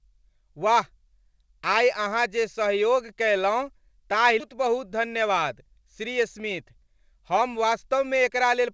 वाह, आइ अहाँ जे सहयोग कयलहुँ ताहिलेल बहुत बहुत धन्यवाद, श्री स्मिथ। हम वास्तवमे एकरा लेल